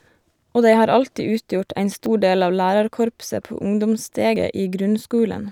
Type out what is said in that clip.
Og dei har alltid utgjort ein stor del av lærarkorpset på ungdomssteget i grunnskulen.